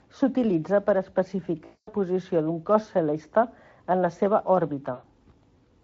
S'utilitza per a especificar posició d'un cos celeste en la seva òrbita.